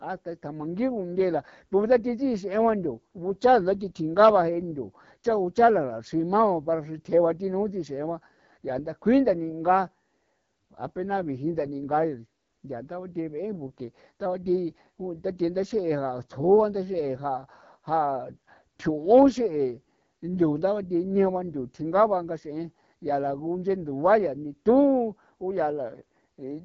Hasta asthamangi undee la goo ta dexiin x'en ba ndu guchala the tinga ba je'e ni ndo cha u chala laxrima ba para xithjeba ti no tsixee ba yaa ta kjuin nde nga apena bi'ji de bingayaa a u the be'e porque ta thii u ta thi xee ndaaatjoan nda xee ja a thuu xee ndu nda diñao ba dengaaba ngaxi in yaa la guña la nche ndua ni to ku yaa la